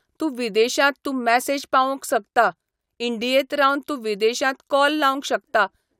तूं विदेशांत तूं मॅसेज पावोवंक सकता, इंडियेंत रावन तूं विदेशांत कॉल लावंक शकता